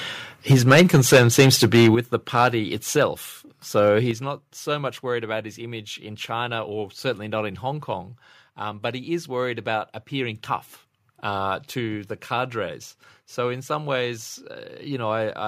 his main concern seems to be with the party itself. So he's not so much worried about his image in China or certainly not in Hong Kong, um, but he is worried about appearing tough uh, to the cadres. So in some ways, uh, you know, I,